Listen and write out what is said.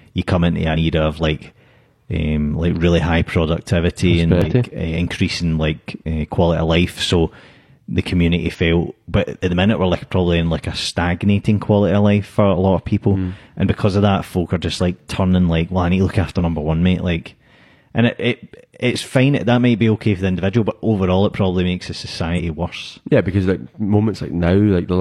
you come into an era of like um, like really high productivity and like uh, increasing like uh, quality of life. So the community felt, but at the minute we're like probably in like a stagnating quality of life for a lot of people, mm. and because of that, folk are just like turning like, well, I need to look after number one, mate, like. And it, it it's fine. That might be okay for the individual, but overall, it probably makes the society worse. Yeah, because like moments like now, like the